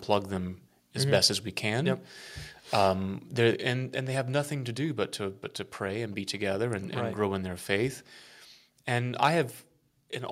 unplug them as mm-hmm. best as we can. Yep. Um, and and they have nothing to do but to but to pray and be together and, and right. grow in their faith. And I have in